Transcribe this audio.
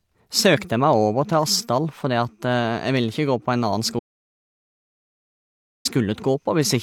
søkte jeg meg over til Asdal, fordi at jeg ville ikke gå på en annen skole skullet gå på hvis